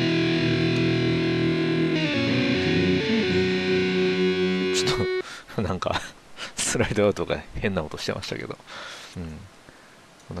ちょっと、なんかスライドアウトが変な音してましたけど。うん。こんな